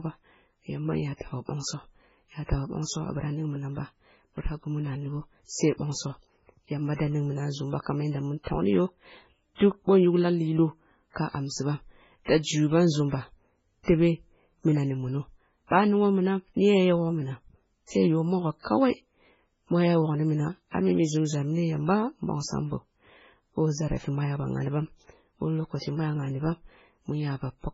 bah yamba na tah boh bongso-nya tah boh bongsoah bira ning minam ba, ba ghi mu nnani boh sa, bonso yamba da ning minan ah nzum ba kaman yanda ntongn yo duk boh nyuglam lilo ka bongsi bam da juyi bam nzum ba tebe minam i muna ъah ningho minam myen ya wog minam sai yo kawal ya wog minam am, nzunza mu ya wogni minam amimi nzumza mini yamba nbong sam boh who zarafi mu aga ngha ni bam who lokochi mu aya ngha ni bam nya ba pag